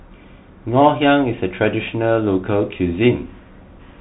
Ngoh Hiang is a Traditional Local Cuisine